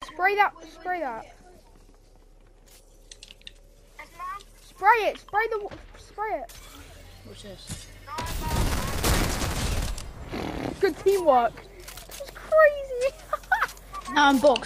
Spray that, spray that. Spray it, spray the, spray it. What's this? Good teamwork. That was crazy. now I'm boxed.